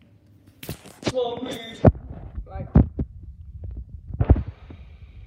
Zombie. Like,